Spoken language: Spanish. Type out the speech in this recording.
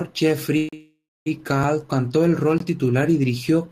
Jeffrey Gall cantó el rol titular y dirigió